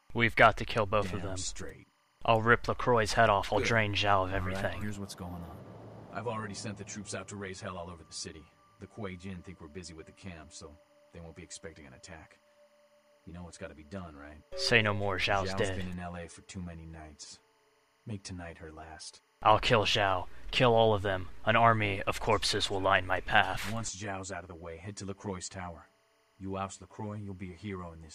We've got to kill both Damn of them. straight. I'll rip LaCroix's head off. I'll Good. drain Xiao of everything. Right, here's what's going on. I've already sent the troops out to raise hell all over the city. The Kuei Jin think we're busy with the camp, so they won't be expecting an attack. You know what's got to be done, right? Say no more, Xiao's Xiao's dead. been in LA for too many nights. Make tonight her last. I'll kill Xiao. Kill all of them. An army of corpses will line my path. Once Xiao's out of the way, head to LaCroix's tower. You oust LaCroix, you'll be a hero in this